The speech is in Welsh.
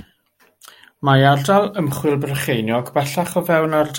Mae Ardal Ymchwil Brycheiniog, bellach, o fewn Ardal